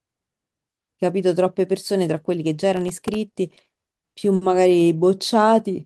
capito, troppe persone tra quelli che già erano iscritti, più magari i bocciati,